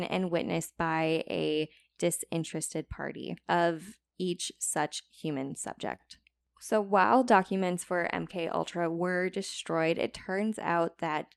and witnessed by a disinterested party of each such human subject. So while documents for MK Ultra were destroyed, it turns out that